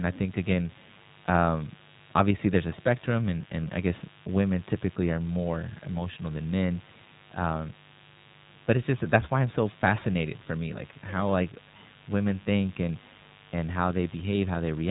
I mm-hmm. think again, um, obviously there's a spectrum, and and I guess women typically are more emotional than men um, but it's just that's why I'm so fascinated for me, like how like women think and and how they behave, how they react